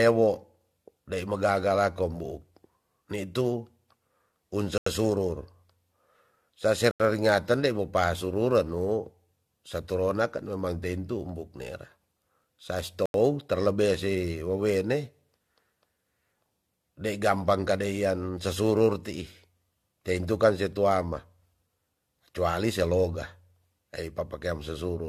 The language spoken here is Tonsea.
melewo dei megaga lako mbu nitu unsesurur sa seraringaten de wo pa surura nu sa torona kane ma tentu umpuk nera sas tou terlebe se wowene dei gampang kadeian sesurur tii teintu kan setua ma kecuali seloga ei papekam serurur.